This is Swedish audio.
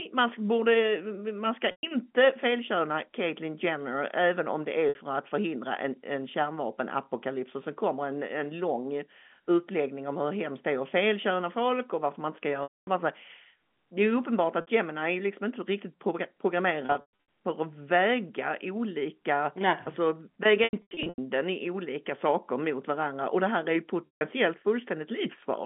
man ska, borde, man ska inte felköna Caitlyn Jenner även om det är för att förhindra en, en kärnvapenapokalyps. Och så kommer en, en lång utläggning om hur hemskt det är att felköna folk och varför man inte ska göra varför. Det är uppenbart att Gemini liksom inte riktigt programmerar för att väga olika, Nej. alltså väga in tyngden i olika saker mot varandra och det här är ju potentiellt fullständigt livsfarligt.